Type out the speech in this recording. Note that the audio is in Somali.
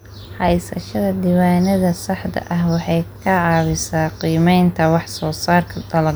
Haysashada diiwaannada saxda ah waxay ka caawisaa qiimaynta wax-soo-saarka dalagga.